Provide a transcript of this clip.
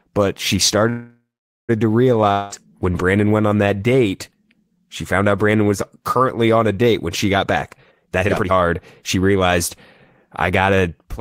but she started to realize when Brandon went on that date. She found out Brandon was currently on a date when she got back. That hit yeah. her pretty hard. She realized I gotta play